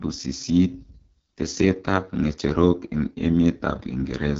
8,000 teset ab ngecherok en emet ab Uingereza.